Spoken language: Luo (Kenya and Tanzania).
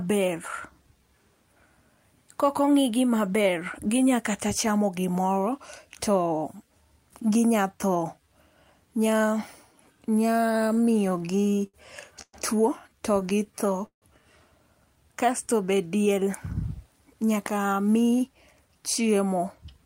maber kokong'igi maber ginya kata chamo gimoro to ginya thoo nya nya miyo gi tuo to gi tho, kasto be diel nyaka mii chiemo.